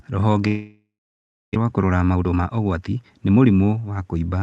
Rũhonge rwa kũrora maũndũ ma ũgwati. Nĩ mũrimũ wa kũimba